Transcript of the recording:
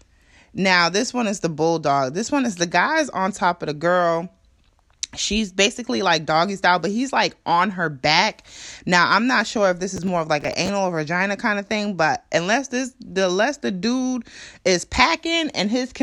Now, this one is the bulldog. This one is the guy's on top of the girl. She's basically like doggy style, but he's like on her back. Now, I'm not sure if this is more of like an anal or vagina kind of thing, but unless this, the less the dude is packing and his